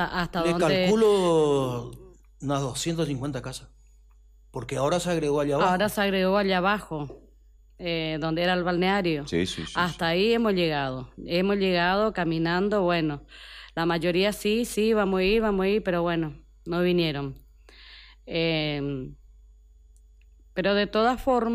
hasta Le donde... calculo unas 250 casas, porque ahora se agregó allá abajo. Ahora se agregó allá abajo eh, donde era el balneario. Hasta ahí hemos llegado. Hemos llegado caminando, bueno, la mayoría sí, sí, vamos a ir, vamos a ir, pero bueno, no vinieron. Em, pero de todas formas,